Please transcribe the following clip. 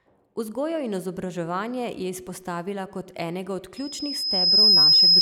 Vzgojo in izobraževanje je izpostavila kot enega od ključnih stebrov naše